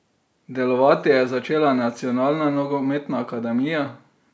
Delovati je začela nacionalna nogometna akademija.